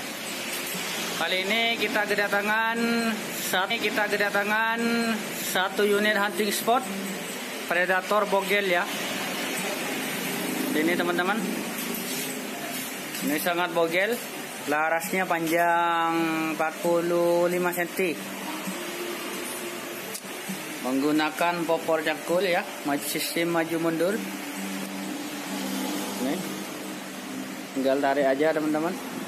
Kali ini kita kedatangan satu unit hunting spot Predator Bogel ya Ini teman-teman Ini sangat bogel Larasnya panjang 45 cm Menggunakan popor cangkul ya Sistem maju mundur nih tinggal tarik aja teman-teman